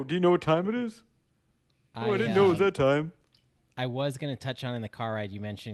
do you know what time it is? I, oh, I didn't uh, know it was um, that time. I was going to touch on in the car ride you mentioned